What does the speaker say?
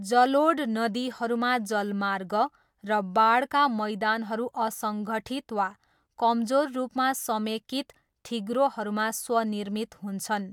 जलोढ नदीहरूमा जलमार्ग र बाढका मैदानहरू असङ्घठित वा कमजोर रूपमा समेकित थिग्रोहरूमा स्वनिर्मित हुन्छन्।